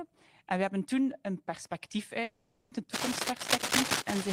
En we hebben toen een perspectief een toekomstperspectief. En ze